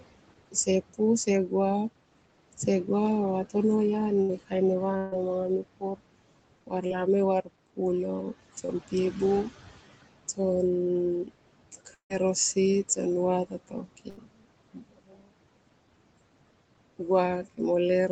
se pu se gua, se gua vatono neya ne kain ne va no manga me pur varlami, varpulo tsom mpi e bu tson kae erosi tson nuva tatoke mo gua kemo ler